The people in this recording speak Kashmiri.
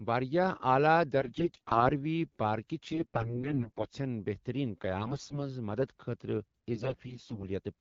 واریاہ اعلیٰ درجٕک آر وی پارکہٕ چھِ پننٮ۪ن پوٚژھٮ۪ن بہترین قیامس منٛز مددٕ خٲطرٕ اِضافی سہولیتہٕ